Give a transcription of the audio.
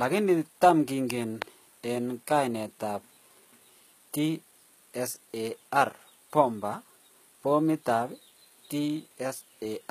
Lagini tam kingen en kainet ap tsar bomba - Bomit ap Tsar